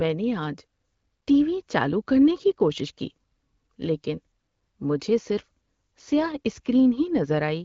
میں نے آج ٹی وی چالو کرنے کی کوشش کی لیکن مجھے صرف سیاہ اسکرین ہی نظر آئی۔